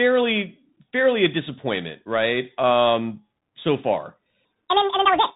fairly fairly a disappointment, right? Um, so far. And then and then that was it.